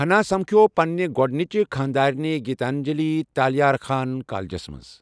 کھنا سَمکھیوو پننہِ گۅڈنِچہِ خاندارنہِ گتانجلی تالیارخانہ کالجس منٛز۔